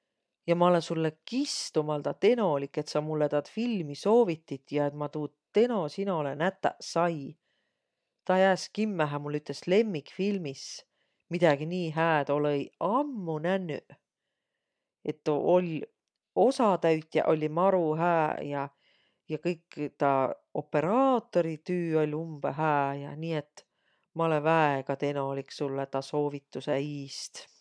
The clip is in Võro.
Ja ma olõ sullõ kistumaldaq tenolik, et sa mullõ taad filmi soovitit ja et ma tuud teno sinolõ nätäq sai. Taa jääs kimmähe mul ütes lemmikfilmis. Midägi nii hääd olõ-õi ammu nännüq. E tuu oll', osatäütjäq olliq maru hääq ja, ja kõik taa opõraatoritüü oll' umbõ hää ja. Nii et ma olõ väega tenolik sullõ taa soovitusõ iist.